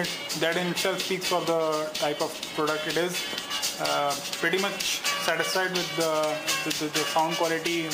it that in itself speaks for the type of product it is uh, pretty much satisfied with the, the, the, sound quality